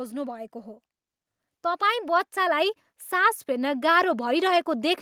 खोज्नुभएको हो? तपाईँ बच्चालाई सास फेर्न गाह्रो भइरहेको देख्नुहुन्न?